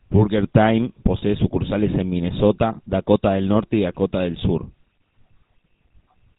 Burger Time posee sucursales en Minnesota, Dakota del Norte, y Dakota del Sur.